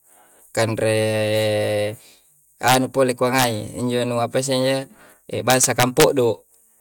kandre anu pole kuangane injo apesenje bassa kampo'do,